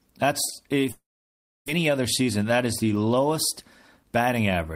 That's if any other season, that is the lowest batting average